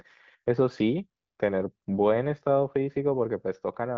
Eso sí, tener buen estado físico porque pues toca